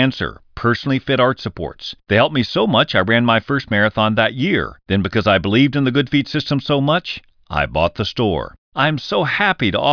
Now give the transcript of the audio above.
answer personally fit arch supports. They helped me so much I ran my first marathon that year. Then, because I believed in the Good Feet system so much, I bought the store. I'm so happy to